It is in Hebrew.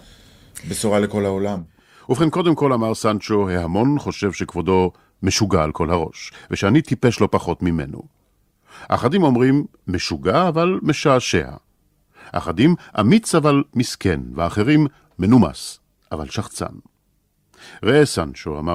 בשורה לכל העולם. ובכן, קודם כל אמר סנצ'ו, ההמון חושב שכבודו משוגע על כל הראש, ושאני טיפש לא פחות ממנו. אחדים אומרים, משוגע אבל משעשע. אחדים, אמיץ אבל מסכן, ואחרים, מנומס, אבל שחצן. ראה סנצ'ו, אמר